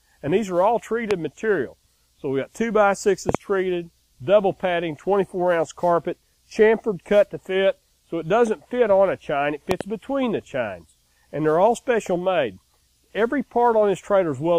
And these are all treated material. So we got two by sixes treated, double padding, 24 ounce carpet, chamfered cut to fit. So it doesn't fit on a chine, it fits between the chines. And they're all special made. Every part on this trailer is welded